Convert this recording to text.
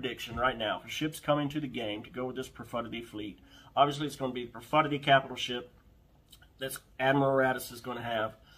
prediction right now for ships coming to the game to go with this Profundity fleet, obviously it's going to be the Profundity capital ship that's Admiral Raddus is going to have.